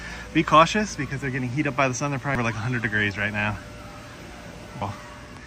be cautious because they're getting heat up by the sun they're probably over like 100 degrees right now